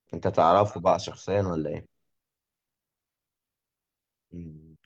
انت تعرفه بقى شخصيا ولا ايه مم.